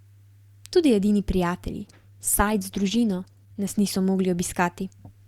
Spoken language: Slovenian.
Tudi edini prijatelji, Sajd z družino, nas niso mogli obiskati.